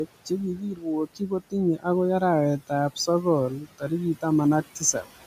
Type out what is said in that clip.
che kigiirwokchi kotinyei akoii arawet ab sogol tarik taman ak tisap